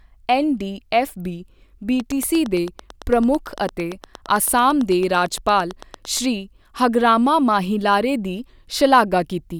NDFB, BTC ਦੇ ਪ੍ਰਮੁੱਖ ਅਤੇ ਅਸਾਮ ਦੇ ਰਾਜਪਾਲ ਸ਼੍ਰੀ ਹਗਰਾਮਾ ਮਾਹੀਲਾਰੇ ਦੀ ਸ਼ਲਾਘਾ ਕੀਤੀ।